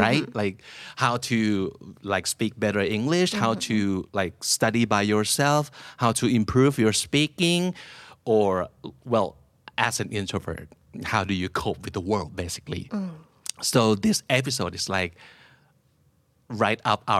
right like how to like speak better English how to like study by yourself how to improve your speaking or well as an introvert how do you cope with the world basically so this episode is like right up our